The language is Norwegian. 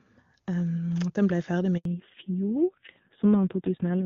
Og den ble jeg ferdig med i fjor, sommeren to tusen og